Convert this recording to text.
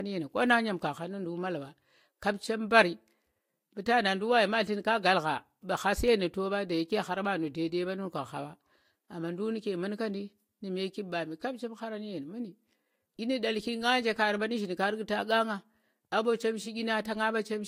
nu̱ nduk mal mba, kap chem mbari, mu ta na ndu̱k wa yi mallin ka nghal gha wu kha su̱yen nu̱ to ba da yeke khar mbanu̱ dai dai mba nu ka gha mba amma ndu̱k nu̱ke munkanndi nu me kiɓɓami kap chem kharan nu̱ yen mu̱nni ɗyi nu̱ nɗalki ngaje kaari ɓa nu̱zhin ka ru̱k to gha nga aa ɓa chem shi ɗyinang ta nga ɓa chem